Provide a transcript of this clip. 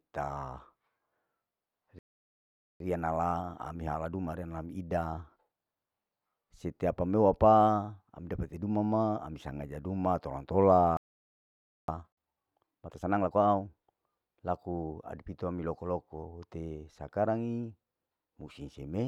carita, riya nala ami hala duma reya nalae ida, setia ami emeu apa ami dapa iduma ma ami sangaja duma tolan tola, pata sanga laku aau laku adi pito mi loko loko tesakarai busi seme